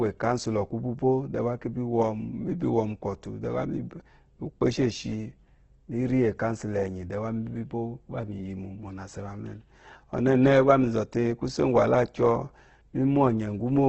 iyi council kísílo íbì dé gbá mí wó gbá mi ri ékásíló màle ɔnéné gbami zóté kusé ngɔ álákyó mé mó nyé gùmó